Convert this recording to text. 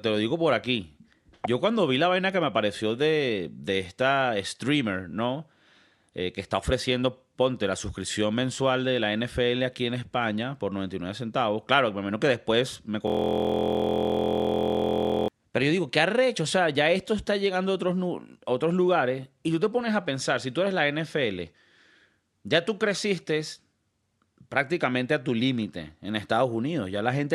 lo digo por aquí. Yo cuando vi la vaina que me apareció de, de esta streamer, ¿no? Eh, que está ofreciendo, ponte, la suscripción mensual de la NFL aquí en España por 99 centavos. Claro, menos que después me Pero yo digo, ¿qué arrecho? O sea, ya esto está llegando a otros, a otros lugares. Y tú te pones a pensar, si tú eres la NFL, ya tú creciste prácticamente a tu límite en Estados Unidos. Ya la gente